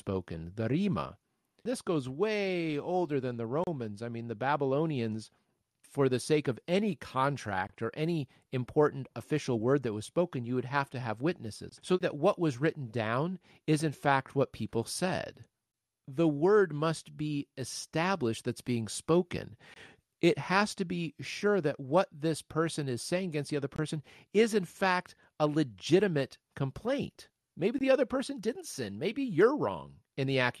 spoken, the rima. This goes way older than the Romans. I mean, the Babylonians, for the sake of any contract or any important official word that was spoken, you would have to have witnesses so that what was written down is in fact what people said the word must be established that's being spoken. It has to be sure that what this person is saying against the other person is, in fact, a legitimate complaint. Maybe the other person didn't sin. Maybe you're wrong in the